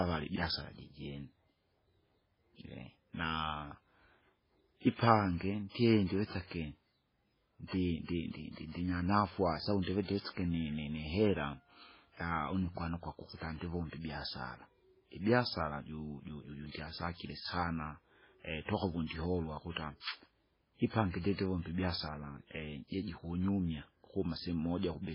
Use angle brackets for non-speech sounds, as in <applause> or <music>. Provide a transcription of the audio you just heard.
ibiasara jijene, <hesitation> naa ipange ntie ndiwesake, ndi- ndi- ndi- ndinyanafuasi au ndivi ndiwesiki ni- nihera, <noise> au nikwane ukwakufuta ndivombe ibiasara. <noise> Ibiasara ju- ju- juju ndiasakile sana, <hesitation> toka vundiholwa ukuta <noise> ipange ndyetivomba ibiasara <hesitation> jejikunyumya, ukuma sehemu moja ukubiki